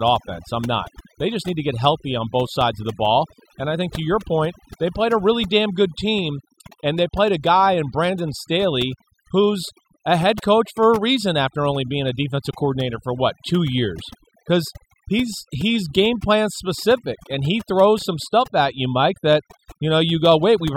offense. I'm not. They just need to get healthy on both sides of the ball. And I think to your point, they played a really damn good team. And they played a guy in Brandon Staley who's a head coach for a reason after only being a defensive coordinator for what, two years? Because he's he's game plan specific and he throws some stuff at you, Mike, that you know, you go, wait, we